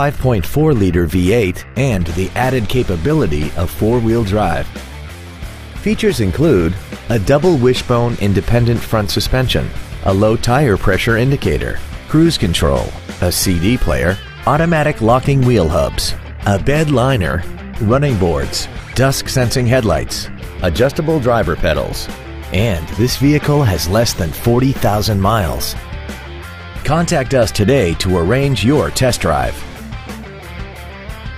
5.4-liter V8, and the added capability of four-wheel drive. Features include a double wishbone independent front suspension, a low tire pressure indicator, cruise control, a CD player, automatic locking wheel hubs, a bed liner, running boards, dusk sensing headlights, adjustable driver pedals. And this vehicle has less than 40,000 miles. Contact us today to arrange your test drive.